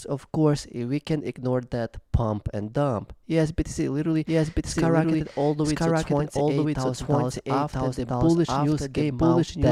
Of course, we can ignore that pump and dump. Yes, BTC literally skyrocketed all the way to $28,000 after the bullish news came out